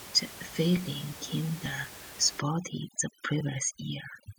"Feelin' Kinda Sporty" the previous year.